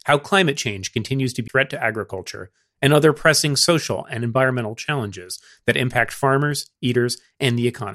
how climate change continues to be threat to agriculture, and other pressing social and environmental challenges that impact farmers, eaters, and the economy.